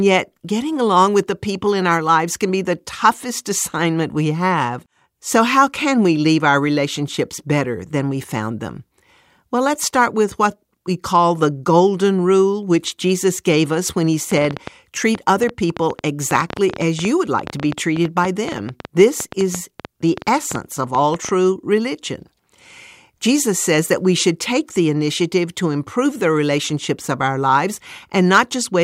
yet getting along with the people in our lives can be the toughest assignment we have. So, how can we leave our relationships better than we found them? Well, let's start with what we call the golden rule, which Jesus gave us when he said, Treat other people exactly as you would like to be treated by them. This is the essence of all true religion. Jesus says that we should take the initiative to improve the relationships of our lives and not just wait